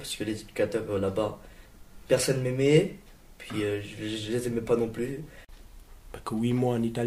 parce que les éducateurs euh, là-bas, personne m'aimait, puis euh, je, ne les aimais pas non plus. Parce que oui, moi en Italie,